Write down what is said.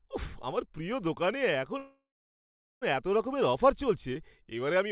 উফ্! আমার প্রিয় দোকানে এখন এতরকমের অফার চলছে! এবারে আমি